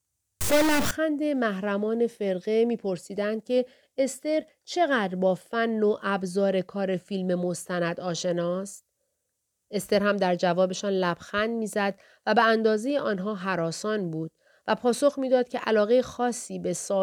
با لبخند محرمان فرقه میپرسیدند که استر چقدر با فن و ابزار کار فیلم مستند آشناست؟ استر هم در جوابشان لبخند میزد و به اندازه آنها حراسان بود و پاسخ میداد که علاقه خاصی به ساز